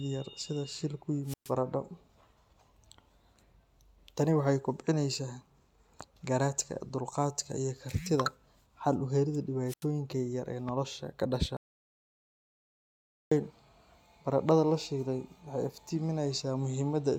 yar sida shil ku baradho. Tani waxay kobcinaysaa garaadka, dulqaadka, iyo kartida xal u helidda dhibaatooyinka yaryar ee nolosha ka dhasha. dambayn, baradhada la shilay waxay iftiiminaysaa muhiimadda